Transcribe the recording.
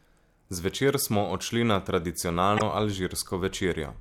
Zvečer smo odšli na tradicionalno alžirsko večerjo.